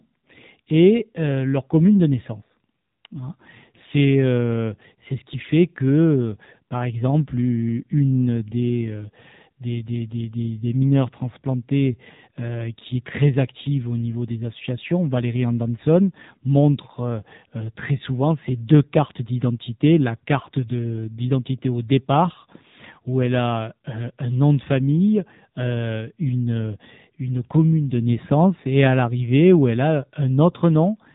et euh, leur commune de naissance. Hein. C'est ce qui fait que, par exemple, une des, des, mineurs transplantés euh, qui est très active au niveau des associations. Valérie Andanson montre euh, euh, très souvent ces deux cartes d'identité. La carte d'identité au départ, où elle a un nom de famille, une, une commune de naissance, et à l'arrivée, où elle a un autre nom